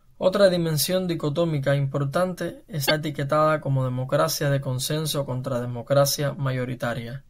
Otra dimensión dicotómica importante está etiquetada como democracia de consenso contra democracia mayoritaria.